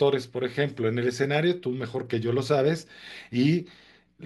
actores, por ejemplo, en el escenario, tú mejor que yo lo sabes, y